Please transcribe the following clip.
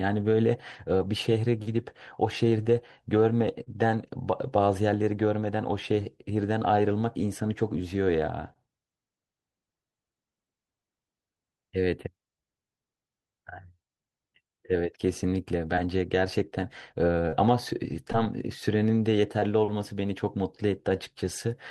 Yani böyle e, bir şehre gidip o şehirde görmeden ba- bazı yerleri görmeden o şehirden ayrılmak insanı çok üzüyor ya. Evet. Evet kesinlikle bence gerçekten e, ama sü- tam sürenin de yeterli olması beni çok mutlu etti açıkçası.